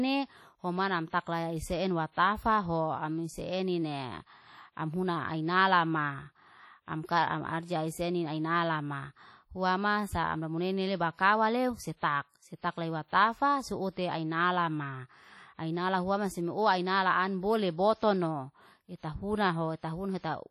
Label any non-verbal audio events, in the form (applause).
humanam taklaya se enuwa tafa ho ami se enine. Amhuna ainalama am ka am arja seni ainalama. Hua ma samra amuneine lebakayawa le setak. Setak lei watafa seunte ainalama. Ainala hua masin owa ainala anbole botono. Eta funa (noise) ho heta hun